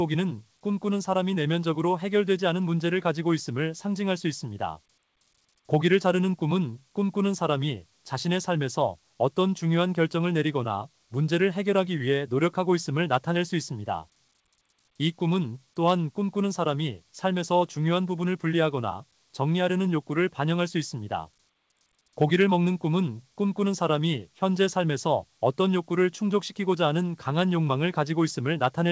고기는 꿈꾸는 사람이 내면적으로 해결되지 않은 문제를 가지고 있음을 상징할 수 있습니다. 고기를 자르는 꿈은 꿈꾸는 사람이 자신의 삶에서 어떤 중요한 결정을 내리거나 문제를 해결하기 위해 노력하고 있음을 나타낼 수 있습니다. 이 꿈은 또한 꿈꾸는 사람이 삶에서 중요한 부분을 분리하거나 정리하려는 욕구를 반영할 수 있습니다. 고기를 먹는 꿈은 꿈꾸는 사람이 현재 삶에서 어떤 욕구를 충족시키고자 하는 강한 욕망을 가지고 있음을 나타낼